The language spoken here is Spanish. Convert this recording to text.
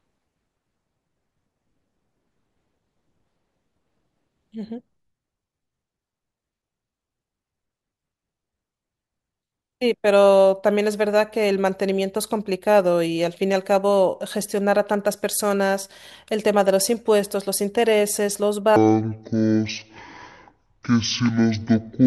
Sí, pero también es verdad que el mantenimiento es complicado y al fin y al cabo gestionar a tantas personas, el tema de los impuestos, los intereses, los bancos, que si los